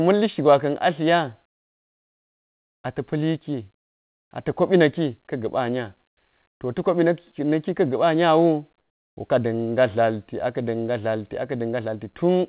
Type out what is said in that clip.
ma̱n lishti gwa ka̱n attinya ata̱ koni ki ata̱ koɓi na̱ki ka̱ ga̱ba nya, to ta̱ koɓi na̱ ki ka̱ ga̱ba nya wu to ka da̱nga dlalti, a ka̱ da̱nga dlalti, aka̱ da̱nga dlalti tun